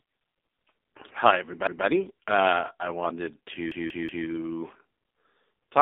Hi, everybody. Uh, I wanted to